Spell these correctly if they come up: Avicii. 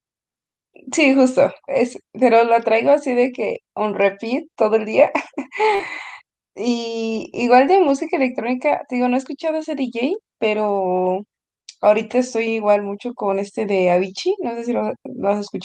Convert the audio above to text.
Sí, justo, es, pero la traigo así de que on repeat todo el día. Y igual de música electrónica, te digo, no he escuchado ese DJ, pero ahorita estoy igual mucho con este de Avicii, no sé si lo, lo has escuchado.